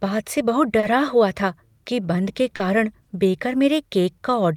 बात से बहुत डरा हुआ था कि बंद के कारण बेकर मेरे केक का ऑर्डर